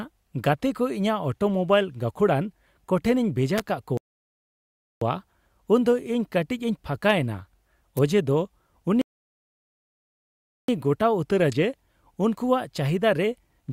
ᱜᱟᱛᱮ ᱠᱚ ᱤᱧᱟᱹᱜ ᱚᱴᱳᱢᱳᱵᱟᱭᱤᱞ ᱜᱟᱹᱠᱷᱩᱲᱟᱱ ᱠᱚᱴᱷᱮᱱᱤᱧ ᱵᱷᱮᱡᱟ ᱠᱟᱜ ᱠᱚᱣᱟ ᱩᱱᱫᱚ ᱤᱧ ᱠᱟᱹᱴᱤᱪ ᱤᱧ ᱯᱷᱟᱸᱠᱟ ᱮᱱᱟ ᱚᱡᱮᱫᱚ ᱩᱱᱤᱭ ᱜᱚᱴᱟ ᱩᱛᱟᱹᱨᱟ ᱡᱮ ᱩᱱᱠᱩᱣᱟᱜ ᱪᱟᱹᱦᱤᱫᱟ ᱨᱮ